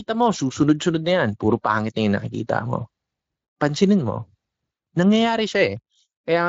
nakikita mo, susunod-sunod na yan. Puro pangit na yung nakikita mo. Pansinin mo, nangyayari siya eh. Kaya